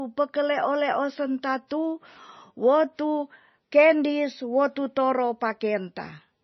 peke leo leo sentatu wo tu kendis wo tu toro pakenta